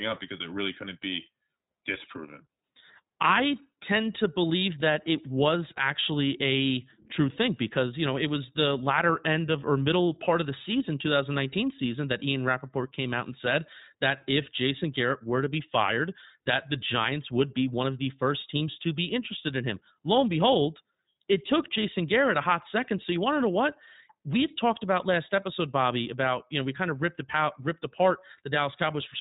up because it really couldn't be disproven? I tend to believe that it was actually a true thing because, you know, it was the latter end of or middle part of the season, 2019 season, that Ian Rapoport came out and said that if Jason Garrett were to be fired, that the Giants would be one of the first teams to be interested in him. Lo and behold, it took Jason Garrett a hot second. So you want to know what? we had talked about last episode, Bobby, about you know we kind of ripped apart ripped apart the Dallas Cowboys for